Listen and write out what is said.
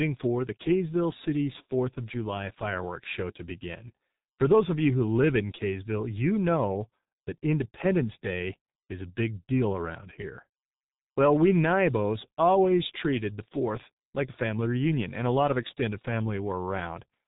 for the Kaysville City's 4th of July fireworks show to begin. For those of you who live in Kaysville, you know that Independence Day is a big deal around here. Well, we Nybos always treated the 4th like a family reunion, and a lot of extended family were around.